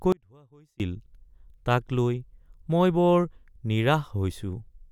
হৈছিল তাক লৈ মই বৰ নিৰাশ হৈছোঁ।